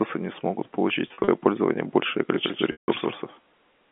не смогут получить в свое пользование большее количество ресурсов